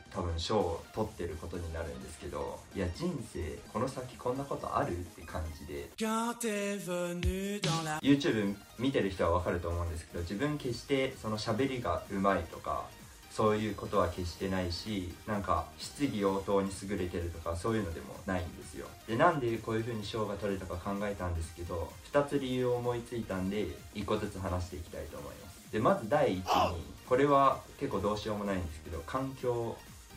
多分賞を取ってることになるんですけどいや人生この先こんなことあるって感じで YouTube 見てる人はわかると思うんですけど自分決してその喋りがうまいとかそういうことは決してないしなんか質疑応答に優れてるとかそういうのでもないんですよでなんでこういう風に賞が取れたか考えたんですけど2つ理由を思いついたんで1個ずつ話していきたいと思いますでまず第1にこれは結構どうしようもないんですけど環境